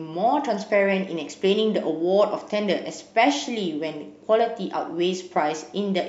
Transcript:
more transparent in explaining the award of tender especially when quality outweighs price in the